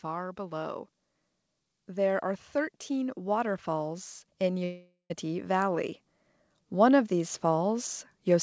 far below. There are 13 waterfalls in Yosemite Valley. One of these falls, Yosemite